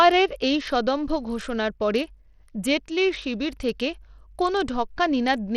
পওয়ারের এই সদম্ভ ঘোষণার পরে, জেটলির শিবির থেকে কোনও ঢক্কানিনাদ